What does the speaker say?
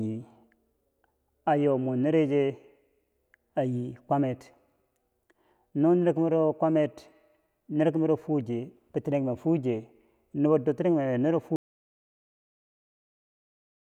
nii ayo mor nere che ayi kwamer no nerkimero kwamer nerkimero fuwoje bitine kime fuwoje nubo duttini kime nero fuwo